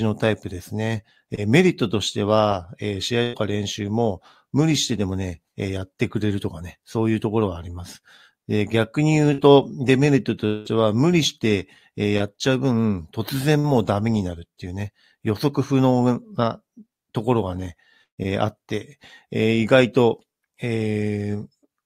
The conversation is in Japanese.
のタイプですね。えーメリットとしては、えー試合とか練習も無理してでもね、えーやってくれるとかね、そういうところはあります。えー逆に言うと、デメリットとては、無理して、えーやっちゃう分、突然もうダメになるっていうね、予測不能なところがね、えーあって、えー意外と、えー